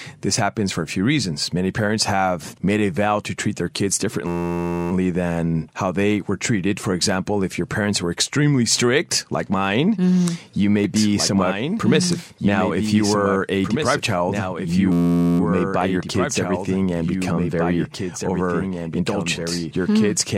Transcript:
This happens for a few reasons. Many parents have made a vow to treat their kids differently than how they were treated. For example, if your parents were extremely strict, like mine, mm-hmm. you may be somewhat permissive. Now, if you were a deprived child, you may buy your kids everything and become very over indulgent. Your hmm. kids